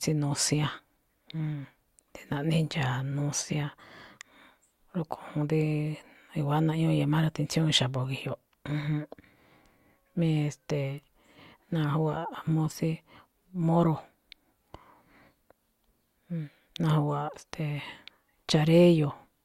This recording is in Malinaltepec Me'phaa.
tsí nusian. Naꞌne ndxa̱a̱ nusian, rúꞌkho̱ juun díí i̱wa̱á naꞌñúú llamar atención xa̱bo̱ ge̱jyoꞌ, junjún. Mí e̱ste̱e̱, najúwa̱ꞌ ajmúú tsí moro, najúwa̱ꞌ, e̱ste̱e̱, charéyo̱.